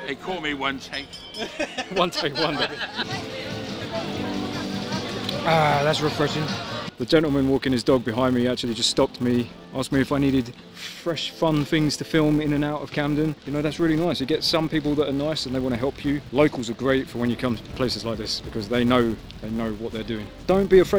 They call me one take. one take wonder. ah, that's refreshing. The gentleman walking his dog behind me actually just stopped me, asked me if I needed fresh, fun things to film in and out of Camden. You know, that's really nice. You get some people that are nice and they want to help you. Locals are great for when you come to places like this because they know they know what they're doing. Don't be afraid